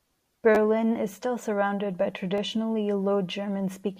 Berlin is still surrounded by traditionally Low-German-speaking